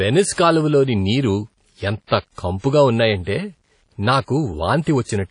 Venice కాలువలలోని నీరు ఎంత కంపుగా ఉన్నాయంటే నాకు వాంతి వచ్చినట్టు